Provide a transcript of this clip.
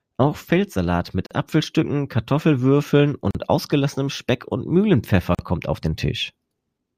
Auch Feldsalat mit Apfelstücken, Kartoffelwürfeln und ausgelassenem Speck und Mühlenpfeffer kommt auf den Tisch.